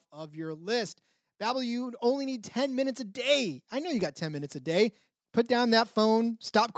of your list. Babbel, you only need 10 minutes a day. I know you got 10 minutes a day. Put down that phone, stop crushing